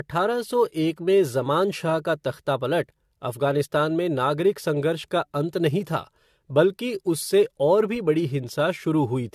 अठारह सौ एक में ज़मान शाह का तख्तापलट, अफ़गानिस्तान में नागरिक संघर्ष का अंत नहीं था बल्कि उससे और भी बड़ी हिंसा शुरू हुई